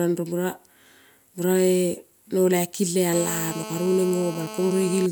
romura no laik le a lano nomoi komure gel